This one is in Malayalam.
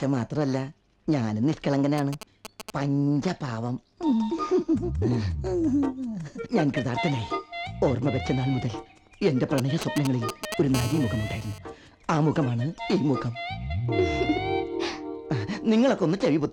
മാത്രമല്ല ഞാനും നിഷ്കളങ്കനാണ് പഞ്ചപാവം ഞാൻ കൃതാർത്ഥനായി ഓർമ്മ വെച്ച നാൾ മുതൽ എന്റെ പ്രണയ സ്വപ്നങ്ങളിൽ ഒരു നാരീ മുഖമുണ്ടായിരുന്നു ആ മുഖമാണ് ഈ മുഖം നിങ്ങളൊക്കെ ഒന്ന് ചെവി